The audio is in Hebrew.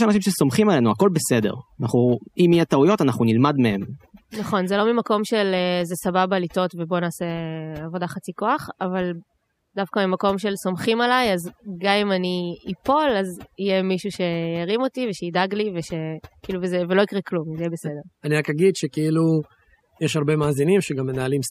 אנשים שסומכים עלינו, הכל בסדר. אנחנו, אם יהיה טעויות, אנחנו נלמד מהם. נכון, זה לא ממקום של אה, זה סבבה לטעות ובוא נעשה עבודה חצי כוח, אבל דווקא ממקום של סומכים עליי, אז גם אם אני איפול, אז יהיה מישהו שירים אותי ושידאג לי, וש... כאילו, וזה, ולא יקרה כלום, זה יהיה בסדר. אני רק אגיד שכאילו... יש הרבה מאזינים שגם מנהלים